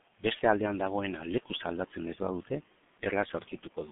Beste aldean dagoena lekuz aldatzen ez badute erraz aurkituko